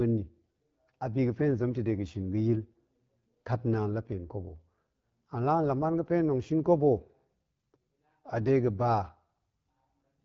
muen nni, a bi ga̱pe hen zem ta̱ de ga̱shin ga̱yil kat naan la pa̱ hen koom hok, a la hen la man ga̱pe hen tong shin kobo ade ga̱ba